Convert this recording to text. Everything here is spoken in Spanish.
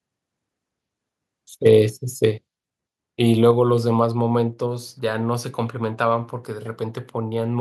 sí, sí, sí. Y luego los demás momentos ya no se complementaban porque de repente ponían